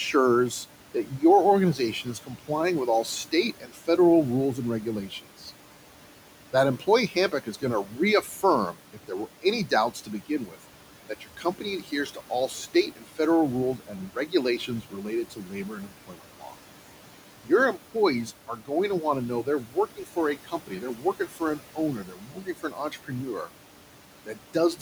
reassures that your organization is complying with all state and federal rules and regulations. That employee handbook is going to reaffirm if there were any doubts to begin with that your company adheres to all state and federal rules and regulations related to labor and employment law. Your employees are going to want to know they're working for a company, they're working for an owner, they're working for an entrepreneur that does